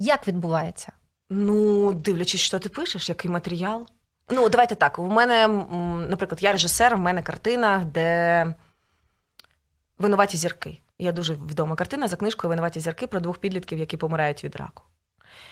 Як відбувається? Ну, дивлячись, що ти пишеш, який матеріал. Ну, давайте так. У мене, наприклад, я режисер, в мене картина, де винуваті зірки. Я дуже відома картина за книжкою Винуваті зірки про двох підлітків, які помирають від раку.